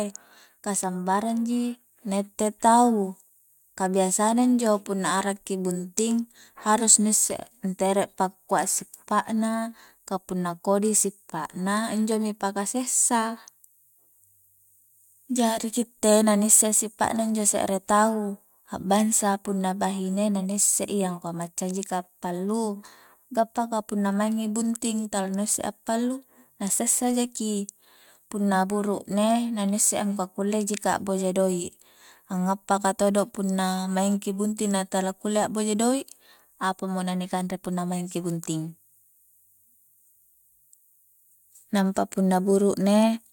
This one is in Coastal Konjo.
ka sambarang ji na itte tau ka biasa na injo punna arakki bunting harus ni isse ntere pakua sipa'na ka punna kodi sipa'na injomi paka sessa jari kitte na ni isse injo sipa'na se're tau a'bangsa punna bahine na ni isse i angkua bahine angkua macca ji ka appalu gappaka punna maingi bunting tala na usse a'pallu na sessa jaki punna buru'ne na ni isse angkua kulle ji ka a'boja doik ngappaka todo punna maingki bunting na tala kulle a'boja doik apamo na ni kanre punna maingki bunting nampa punna burukne